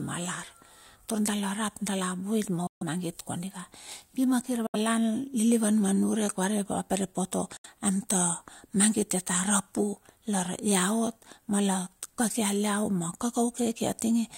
malar, tur dala rap dala muit na mangit kondika. Pina kir lan lilivan ma niurek, vare vat pere poto am ta mangit ia ta rap u lar ia ot, ma la kasial iau ma kaka u keke a tinge,